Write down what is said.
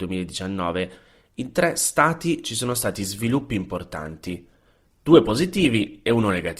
2019, in tre stati ci sono stati sviluppi importanti, due positivi e uno